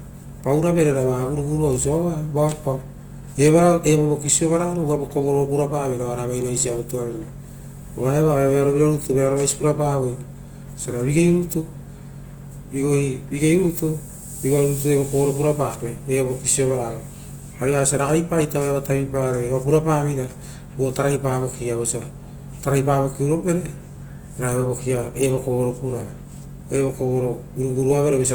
Pauravere rava kurokuroa oisia aveo vaoe pao eva, evo voki sovararo uva evo kovora purapaveira oara vaivai sia vo tuariri eva oaia vearovira rutu, vearo vuisi pura pavoi osio ra vigei rutu vigoa rutu evo kovoro purapapee, evo vokiro sorararo uva ragai pa ita eva oa pura paveira vo tarai pa vokia uropere ra evo vokia evo kovoro puravere, gorugoma vere osia